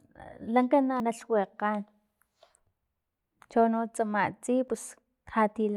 lanka na- na lhuekgan chono tsama tsiy pus lhali